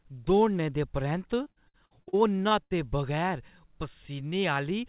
दौड़ने दे परैंत्त ओह् न्हाते बगैर परसीने आह्‌ली